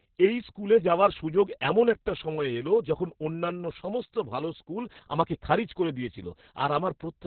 এই স্কুলে যাওয়ার সুযোগ এমন একটা সময়ে এল যখন অন্যান্য সমস্ত ভাল স্কুল আমাকে খারিজ করে দিয়েছিল আর আমার প্রত্যাশা